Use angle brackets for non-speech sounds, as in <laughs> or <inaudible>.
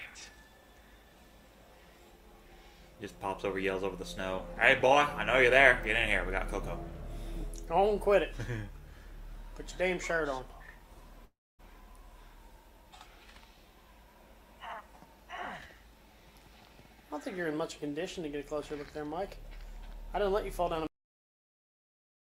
pops over, yells over the snow. Hey, boy, I know you're there. Get in here. We got Coco. Don't quit it. <laughs> Put your damn shirt on. I don't think you're in much condition to get a closer look there, Mike. I didn't let you fall down a